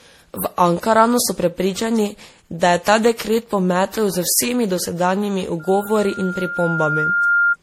V Ankaranu so prepričani, da je ta dekret pometel z vsemi dosedanjimi ugovori in pripombami.